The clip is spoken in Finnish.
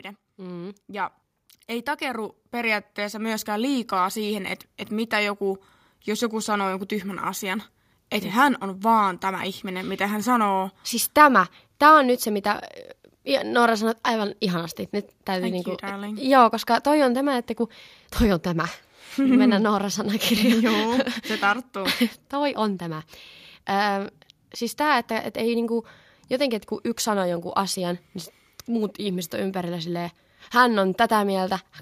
Mm. Ja ei takeru periaatteessa myöskään liikaa siihen, että, että mitä joku, jos joku sanoo jonkun tyhmän asian, että hän on vaan tämä ihminen, mitä hän sanoo. Siis tämä, tämä on nyt se, mitä Noora sanoi aivan ihanasti. Nyt täytyy Thank niinku, you, darling. Joo, koska toi on tämä, että kun... Toi on tämä. Niin mm-hmm. mennä Noora-sanakirjaan. Joo, se tarttuu. Toi on tämä. Ö, siis tämä, että et ei niinku, jotenkin, että kun yksi sanoo jonkun asian, niin muut ihmiset on ympärillä silleen, hän on tätä mieltä,